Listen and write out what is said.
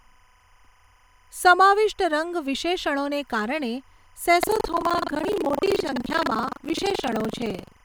સમાવિષ્ટ રંગ વિશેષણોને કારણે સેસોથોમાં ઘણી મોટી સંખ્યામાં વિશેષણો છે.